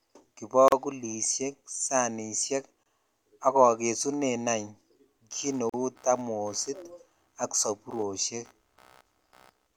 ,kibakulishek ,sanishek ak agesunen any ji neu tamosit ak saboroshek